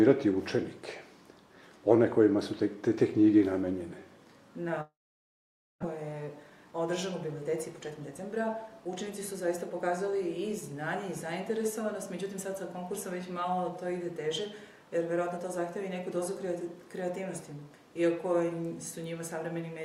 animirati učenike, one kojima su te, te, te knjige namenjene? Na koje je održan u biblioteci početkom decembra. Učenici su zaista pokazali i znanje i zainteresovanost, međutim sad sa konkursom već malo to ide teže, jer verovatno to zahteva i neku dozu kreativnosti. Iako su njima savremeni